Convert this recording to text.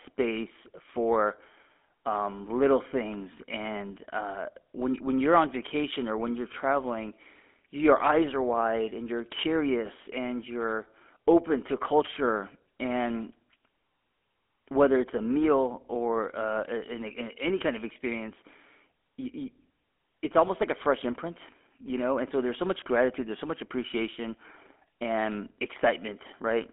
space, for um, little things. And uh, when, when you're on vacation or when you're traveling, your eyes are wide and you're curious and you're open to culture. And whether it's a meal or uh, in, in any kind of experience, you, you, it's almost like a fresh imprint, you know? And so there's so much gratitude, there's so much appreciation and excitement, right?